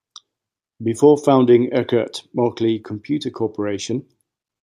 Before founding Eckert-Mauchly Computer Corporation,